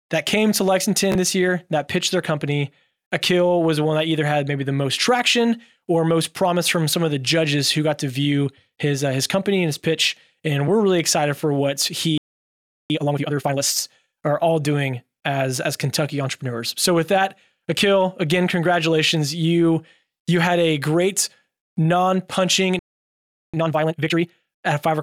that came to Lexington this year that pitched their company. Akil was the one that either had maybe the most traction or most promise from some of the judges who got to view his uh, his company and his pitch. And we're really excited for what he, along with the other finalists, are all doing as as Kentucky entrepreneurs. So with that, Akil, again, congratulations. You you had a great non-punching, non-violent victory at five